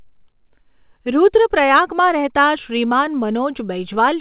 રુદ્રપ્રયાગમાં રહેતાં શ્રીમાન મનોજ બૈંજવાલજી